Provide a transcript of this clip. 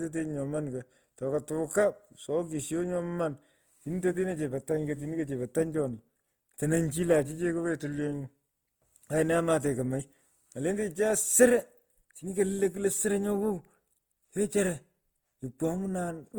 ketetenyi nyoman ko. toko tukaa sikisho nyoman. otini tetenenyi chepo tany ko chini lo chepo tany choni. itononyi chi lo ochi cheko wee tilyenyu ai )ne amate kemei. molentei nyu chichai soro. otini kelo kwule soro nyo wow. wechara. akwony’unan